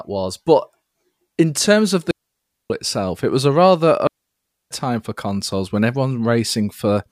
was. But in terms of the itself, it was a rather time for consoles when everyone's racing for